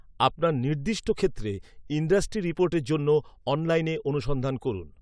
আপনার নির্দিষ্ট ক্ষেত্রে, ইন্ডাস্ট্রি রিপোর্টের জন্য, অনলাইনে অনুসন্ধান করুন।